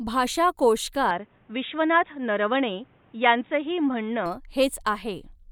भाषाकोषकार विश्वनाथ नरवणे यांचही म्हणण हेच आहे.